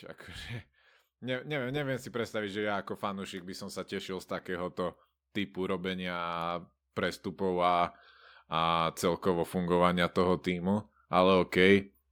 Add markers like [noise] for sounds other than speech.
akože... [laughs] Ne, neviem, neviem si predstaviť, že ja ako fanúšik by som sa tešil z takéhoto typu robenia prestupov a, a celkovo fungovania toho týmu, ale okej.